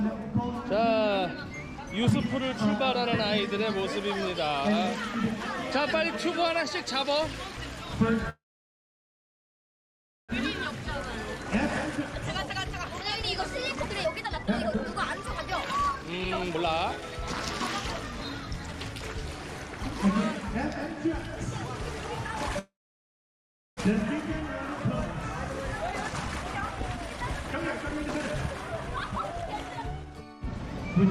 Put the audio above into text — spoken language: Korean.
자, 유스프를 출발하는 아이들의 모습입니다. 자, 빨리 튜브 하나씩 잡어. 아, 차가 차가 차가. 원장님 이거 실리콘 그래 여기다 놔두면 이거 누가 안 쳐가죠? 음, 몰라.